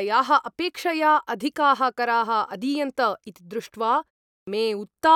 अपेक्षया अधिकाः कराः अदीयन्त इति दृष्ट्वा मे